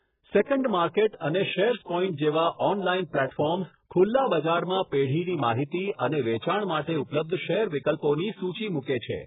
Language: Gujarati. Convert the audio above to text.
સેકન્ડમાર્કેટ અને શેર્સપોઇન્ટ જેવા ઓનલાઇન પ્લેટફોર્મ્સ ખુલ્લા બજારમાં પેઢીની માહિતી અને વેચાણ માટે ઉપલબ્ધ શેર વિકલ્પોની સૂચી મૂકે છે.